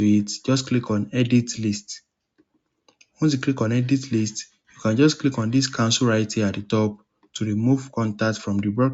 it just click on edit list once you click on edit list can just click on this cancel right here at the top to remove contact from the